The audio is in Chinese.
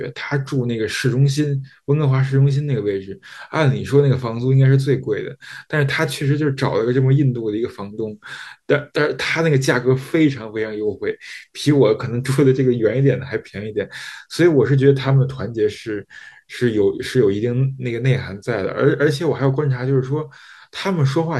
他住那个市中心，温哥华市中心那个位置，按理说那个房租应该是最贵的，但是他确实就是找了个这么印度的一个房东，但但是他那个价格非常非常优惠，比我可能住的这个远一点的还便宜一点，所以我是觉得他们的团结是是有是有一定那个内涵在的，而而且我还要观察，就是说他们说话